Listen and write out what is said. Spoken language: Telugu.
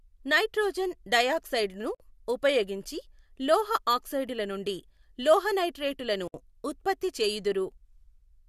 నైట్రోజన్ డయాక్సైడును ఉపయోగించి లోహఆక్సైడులనుండి లోహనైట్రేటులను ఉత్పత్తి చెయ్యుదురు.